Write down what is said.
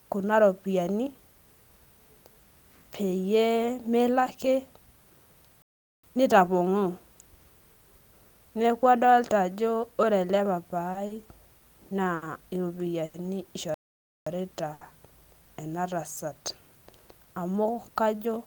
kuna ropiyiani peyie melo ake nitapong'oo neeku adolta ajo iyiolo ele papai naa iropiyiani ishorita ena tasat, amu kajo